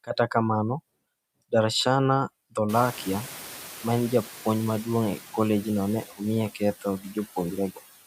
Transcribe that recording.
Kata kamano, Darshana Dholakia, maen japuonj maduong' e kolejno ne omiye ketho gi jopuonjrego.